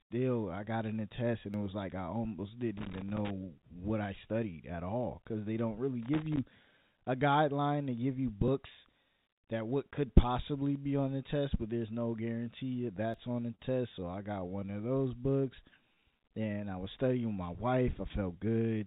still I got in the test, and it was like I almost didn't even know what I studied at all because they don't really give you a guideline. They give you books that what could possibly be on the test, but there's no guarantee that's on the test. So I got one of those books and I was studying with my wife. I felt good